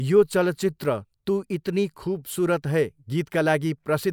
यो चलचित्र तु इतनी खुबसुरत है गीतका लागि प्रसिद्ध